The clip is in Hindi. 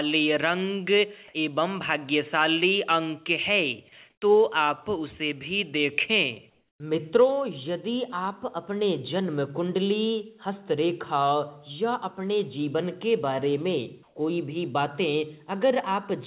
रंग एवं भाग्यशाली अंक है तो आप उसे भी देखें मित्रों यदि आप अपने जन्म कुंडली हस्तरेखा या अपने जीवन के बारे में कोई भी बातें अगर आप